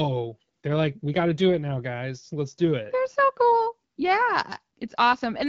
They're like, we got to do it now, guys. Let's do it. They're so cool. Yeah. It's awesome. And